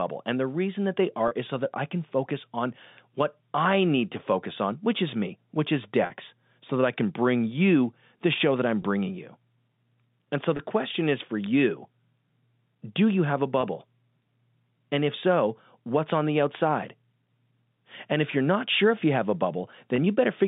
bubble. And the reason that they are is so that I can focus on what I need to focus on, which is me, which is Dex, so that I can bring you the show that I'm bringing you. And so the question is for you do you have a bubble? And if so, what's on the outside. And if you're not sure if you have a bubble, then you better figure